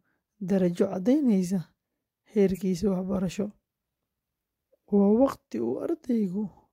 darajo caddaynaysa heerkiisa waxbarasho. Waa waqti uu ardaygu